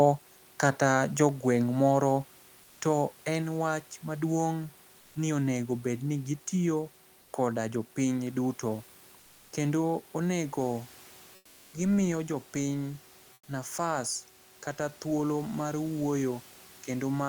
kata jogweng' moro to enwach maduong' ni onego bed ni gitiyo koda jopiny duto. Kendo onego gimiyo jopiny nafas kata thuolo mar wuoyo kendo mar